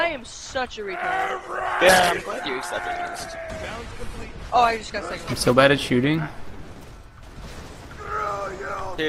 am such a retard. Yeah, I'm glad you accepted this. Oh, I just got sick. i I'm so bad at shooting. Dude,